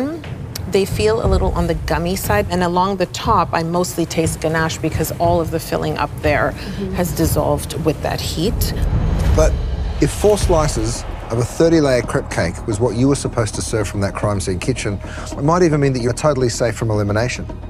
they feel a little on the gummy side. And along the top, I mostly taste ganache because all of the filling up there mm -hmm. has dissolved with that heat. But if four slices of a 30-layer crepe cake was what you were supposed to serve from that crime scene kitchen, it might even mean that you're totally safe from elimination.